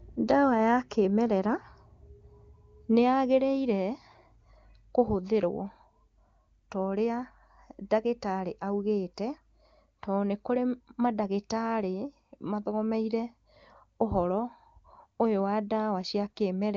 Ndawa ya kĩmerera nĩ yagĩrĩire kũhũthĩrwo torĩa ndagĩtari augĩte, tondũ nĩ kũrĩ mandagĩtarĩ mathomeire ũhoro ũyũ wa ndawa cia kĩmerera,